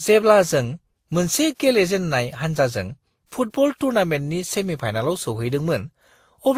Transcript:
जेब्ला जों मोनसे गेलेजेन्नाय हानजाजों फुटबल टुर्नामेन्टनि सेमि-फाइनालाव सौहैदोंमोन